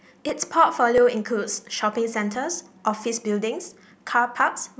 its portfolio includes shopping centres office buildings car parks